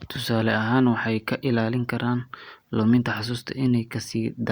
Tusaale ahaan, waxay ka ilaalin karaan luminta xusuusta inay ka sii